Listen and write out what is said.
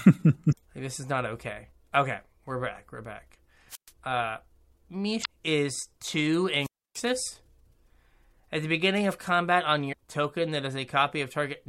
like, this is not okay. Okay, we're back. We're back. Uh, Mishra is two Grixis. At the beginning of combat on your token that is a copy of target